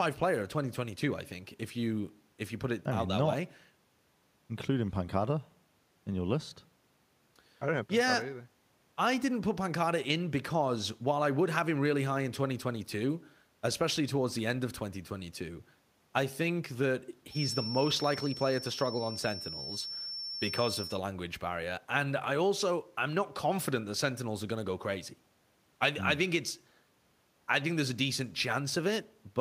five player of 2022, I think, if you if you put it I out that way. Including Pancada in your list? I don't yeah, either. I didn't put Pancada in because while I would have him really high in 2022, especially towards the end of 2022, I think that he's the most likely player to struggle on Sentinels because of the language barrier. And I also I'm not confident the Sentinels are going to go crazy. I mm. I hmm. think it's I think there's a decent chance of it,